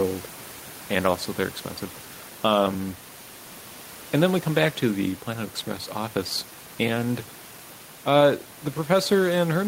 old, and also they're expensive. Um, and then we come back to the Planet Express office and uh, the professor and Hermes